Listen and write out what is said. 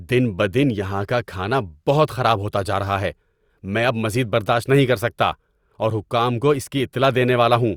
دن بدن یہاں کا کھانا بہت خراب ہوتا جا رہا ہے۔ میں اب مزید برداشت نہیں کر سکتا اور حکام کو اس کی اطلاع دینے والا ہوں۔